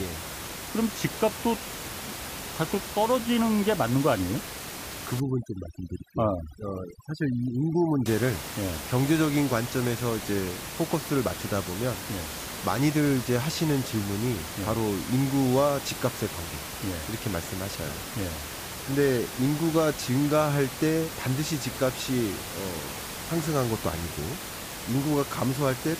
예. 그럼 집값도 갈수록 떨어지는 게 맞는 거 아니에요? 그 부분 좀 말씀드릴게요. 아. 어, 사실 이 인구 문제를 예. 경제적인 관점에서 이제 포커스를 맞추다 보면 예. 많이들 이제 하시는 질문이 예. 바로 인구와 집값의 관계 예. 이렇게 말씀하셔요. 예. 근데 인구가 증가할 때 반드시 집값이 어 상승한 것도 아니고 인구가 감소할 때